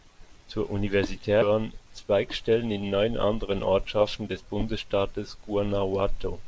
Zur Universität gehören Zweigstellen in neun anderen Ortschaften des Bundesstaates Guanajuato.